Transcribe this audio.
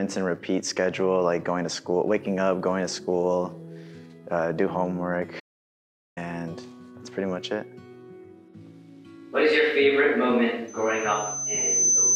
and repeat schedule, like going to school, waking up, going to school, uh, do homework, and that's pretty much it. What is your favorite moment growing up in